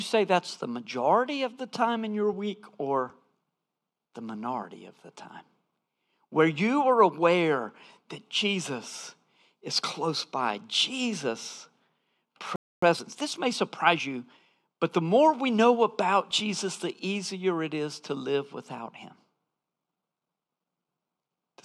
say that's the majority of the time in your week or the minority of the time? Where you are aware that Jesus is close by, Jesus presence. This may surprise you, but the more we know about Jesus, the easier it is to live without him.